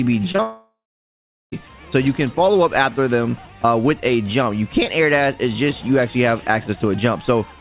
be jump So you can follow up after them uh, with a jump. You can't air dash, it's just you actually have access to a jump. So